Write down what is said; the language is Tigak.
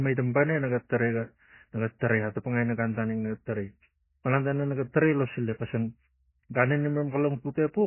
gim tang bana e naga tarai ga naga tarai ta taptapangai gan tanik naga tarai malan tana naga tarai lo silax xisang gan ina mem xaiapang put wpux